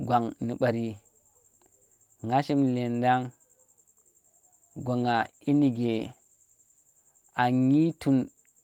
gwang nu ɓari. Nga shim llendeng gwan nga dyi nuke, a nyi tun